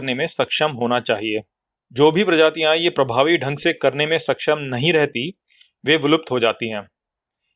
करने में सक्षम होना चाहिए जो भी प्रजातियां ये प्रभावी ढंग से करने में सक्षम नहीं रहती वे विलुप्त हो जाती हैं